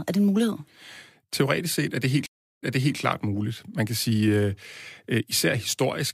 Er det en mulighed? teoretisk set er det helt klart muligt. Man kan sige, øh, øh især historisk